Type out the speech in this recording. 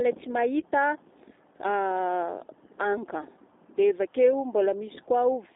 amilai tsy mahita hankagna dia avakeo mbôla misy koa